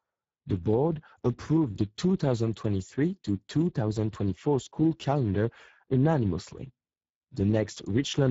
The board approved the 2023 to 2024 school calendar unanimously. The next Richland